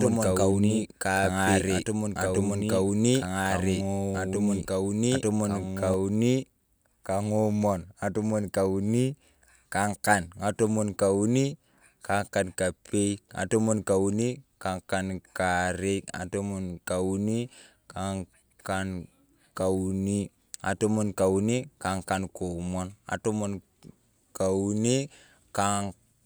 ng’atomon, ng'atomon kauni kaapei, ng'atomon kauni kaang'arei, ng'atomon kauni kang'auni, ng'atomon kauni kaang’aka kapei, ng'atomon kauni kang'akankarei, ng'atomon kauni kaang’akankauni, ng'atomon kauni kaang’akankomon, ng’atomon kauuniiikaa.